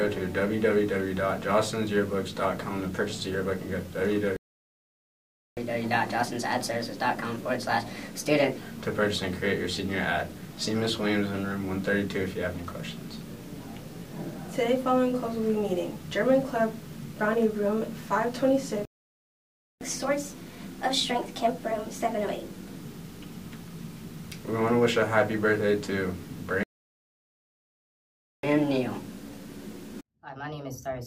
go to www.jostensyearbooks.com to purchase the yearbook and go to www.jostensadservices.com forward slash student to purchase and create your senior ad. See Ms. Williams in room 132 if you have any questions. Today following close will be meeting German Club Brownie Room 526 Swords of Strength Camp Room 708. We want to wish a happy birthday to Brand Neal. Hi, my name is Tyree